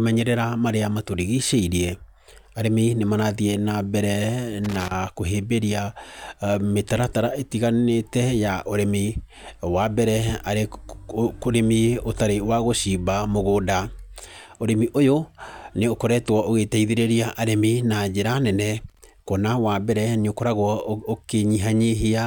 kũmenyerera marĩa matũrigicĩirie, arĩmi nĩ marathiĩ na mbere na kũhĩmbĩria mĩtaratara ĩtiganĩte ya ũrĩmi. Wa mbere, arĩ ũrĩmi ũtarĩ wa gũcimba mũgũnda. Ũrĩmi ũyũ nĩ ũkoretwo ũgĩteithĩrĩria arĩmi na njĩra nene, kuona wa mbere nĩ ũkoragwo ũkĩnyihanyihia